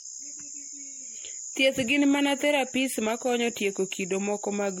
thieth gin mana therapies makonyo tieko kido moko mag